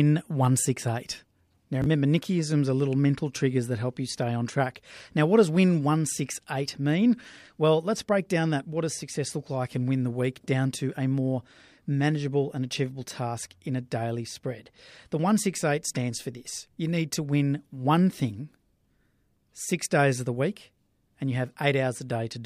Win 168. Now, remember, Nikkiisms are little mental triggers that help you stay on track. Now, what does Win 168 mean? Well, let's break down that what does success look like and win the week down to a more manageable and achievable task in a daily spread. The 168 stands for this you need to win one thing six days of the week, and you have eight hours a day to